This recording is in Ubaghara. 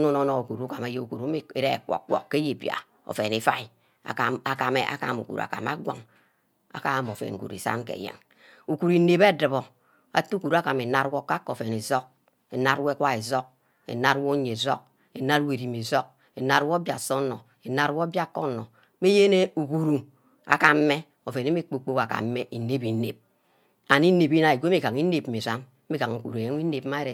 noi- noi uguru gama uguru mmi-re agwak- gwak ke eyibia ouen iuai agam meh uguru agama mbiang, agama ouen good isan ge eyen, uguru inep edubor, atteh uguru agam inad wor kake ouen isong, inad wor eqwai isong, inad wor unye isong, inad isimi isong, inad wor obia aseh onor, inad wor obiakeh onor, meyene uguru agam meh ouen we kpor-kpork agameh inep-inep, and inep nna igo migaha, ouen inep ma isan, mmi gaha uguru we inep ma